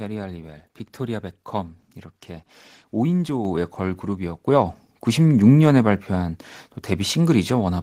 제리 알리웰, 빅토리아 베컴 이렇게 5인조의 걸그룹이었고요. 96년에 발표한 또 데뷔 싱글이죠, 워너비.